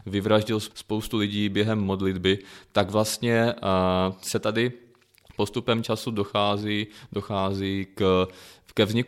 vyvraždil spoustu lidí během modlitby, tak vlastně eh, se tady postupem času dochází, dochází k, ke vzniku